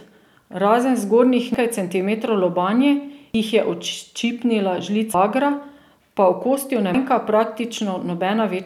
razen zgornjih nekaj centimetrov lobanje, ki jih je odščipnila žlica bagra, pa okostju ne manjka praktično nobena